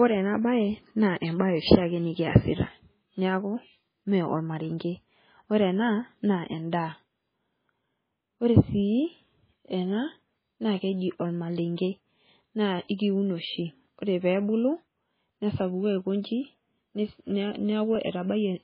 Ore ena baye na ebaye osiake nikiasita naaku mee olmaareng'e, ore ena naa endaa. Ore sii ena naa kejii olmaleng'e naa keunoo shii ore pee ibuluu nesapuku aikojii. Naaku etabaiye